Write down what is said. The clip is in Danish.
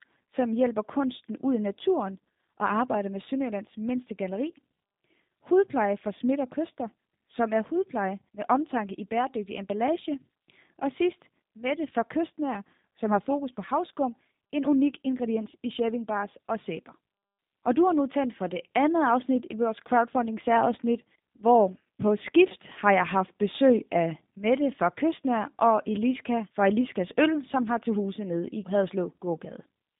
som hjælper kunsten ud i naturen og arbejder med Sønderjyllands mindste galleri. Hudpleje for Smidt og Kyster, som er hudpleje med omtanke i bæredygtig emballage. Og sidst, Mette fra Kystnær, som har fokus på havskum, en unik ingrediens i shaving bars og sæber. Og du har nu tændt for det andet afsnit i vores crowdfunding særafsnit, hvor på skift har jeg haft besøg af Mette fra Kystnær og Eliska fra Eliskas Øl, som har til huse nede i Haderslå Gågade.